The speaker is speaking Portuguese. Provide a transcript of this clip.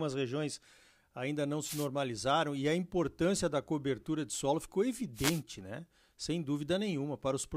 regiões ainda não se normalizaram e a importância da cobertura de solo ficou evidente, né? sem dúvida nenhuma, para os